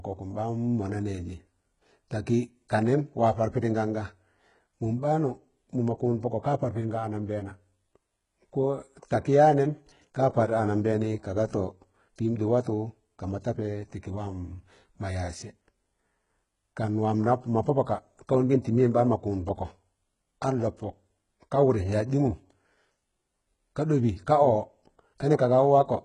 pọkọ ụkụm ɓaan mọna nẹẹjị, takị kanẹm wa par pirịm ganga, mụm ɓaanụ mụm ma kumụm pọkọ ka par pịrịm ga ananbẹẹna, ko takị ya nẹm ka par anambẹẹna kaga tọ pịm ɗị watụ kama tapẹ ti kị wam ma yaz sẹ, kan wam mọ pọ paka ka ongiṇ tị mịyẹm ɓaan ma kụmụm pọkọ, an lọb pọk ka wụdẹ yaz ɗịngụm, ka ɗọbị ka ọ kanẹ kaga n wakọ